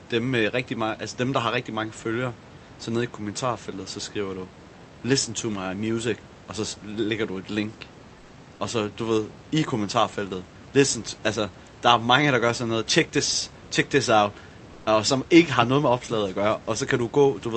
dem, med rigtig mange, altså dem der har rigtig mange følgere, så nede i kommentarfeltet, så skriver du, listen to my music, og så lægger du et link, og så, du ved, i kommentarfeltet, listen, to, altså, der er mange, der gør sådan noget, check this, check this out, og som ikke har noget med opslaget at gøre, og så kan du gå, du